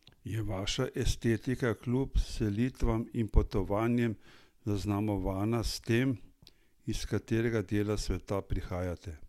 Je vaša estetika kljub selitvam in potovanjem zaznamovana s tem, iz katerega dela sveta prihajate?